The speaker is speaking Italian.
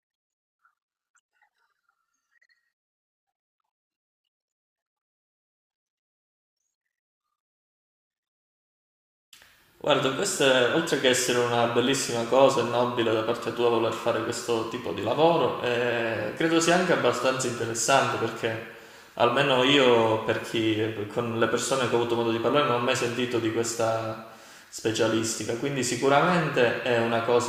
Guarda, questo è, oltre che essere una bellissima cosa e nobile da parte tua voler fare questo tipo di lavoro, eh, credo sia anche abbastanza interessante perché almeno io, per chi, con le persone che ho avuto modo di parlare, non ho mai sentito di questa specialistica, quindi sicuramente è una